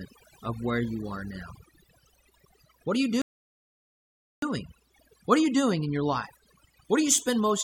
of where you are now. What are you doing? What are you doing in your life? What do you spend most